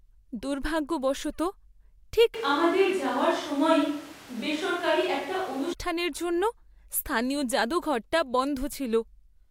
দুর্ভাগ্যবশত, ঠিক আমাদের যাওয়ার সময়েই বেসরকারি একটা অনুষ্ঠানের জন্য স্থানীয় জাদুঘরটা বন্ধ ছিল।